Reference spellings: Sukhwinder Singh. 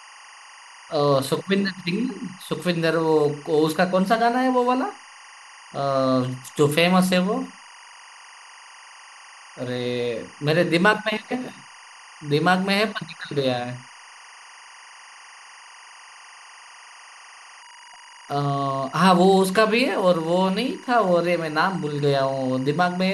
अ, सुखविंदर सिंह ना? सुखविंदर वो को- उसका कौन सा गाना है वो वाला अ, जो फेमस है वो अरे मेरे दिमाग में है दिमाग में है पर निकल गया है अ, हाँ वो उसका भी है और वो नहीं था वो अरे मैं नाम भूल गया हूँ दिमाग में